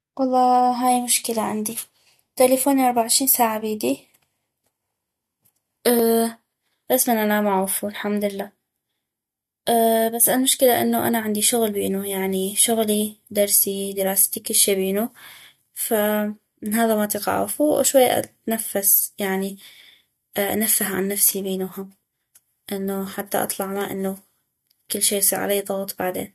والله هاي مشكلة عندي تلفوني اربعة وعشين ساعة بيدي بس من انام اعوفو الحمدلله بس المشكلة انو انا عندي شغل بينو يعني شغلي درسي دراستي كشي بينو فمن هذا ما اطيق اعوفو وشوية اتنفس يعني انفه عن نفسي بينو هم انو حتى اطلع ما انو كلشي يصيغ علي ضغط بعدين